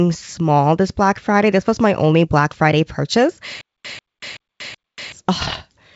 small this Black Friday. This was my only Black Friday purchase. just, oh.